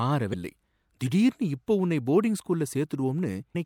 மாறவே இல்லை, திடீர்னு இப்போ உன்னை போர்டிங் ஸ்கூல்ல சேர்த்துடுவோம்னு நினைக்குற